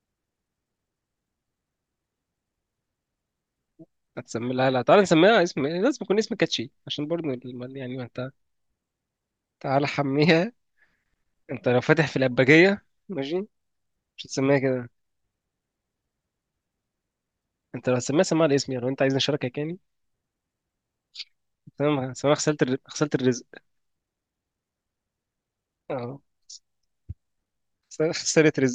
هتسمي لها لا تعالى نسميها اسم لازم يكون اسم كاتشي عشان برضه ال- يعني انت تعالى حميها انت لو فاتح في الأباجية ماشي مش هتسميها كده انت لو هتسميها سميها على اسمي لو انت عايزني اشاركك يعني تمام سميها غسالة الر- غسالة الرزق اه غسالة رزق